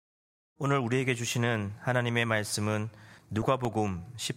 오늘 우리에게 주시는 하나님의 말씀은 누가복음